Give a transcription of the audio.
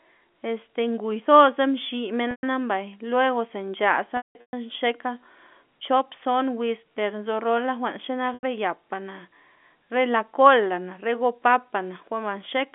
este nguy toza' mximena'na mbay luego ze nxaza benta nxeka' chop zon wiz, per nzo rola jwa'n chenak re yapana', re la kolana, re go' papa'na' jwa'na nxeka